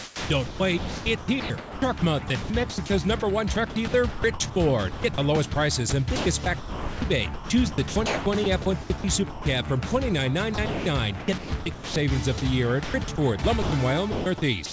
Don't wait, it's here. Truck Month at New Mexico's number one truck dealer, Rich Ford. Get the lowest prices and biggest factory rebates. Choose the 2020 F 150 Super Cab from $29,999. Get the biggest savings of the year at Rich Ford, Lomas Wyoming Northeast.